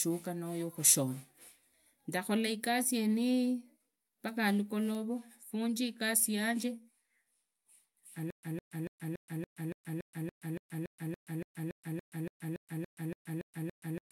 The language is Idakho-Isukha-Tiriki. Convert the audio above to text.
noo yukhushona nda khola igasi yenishi paka alugolova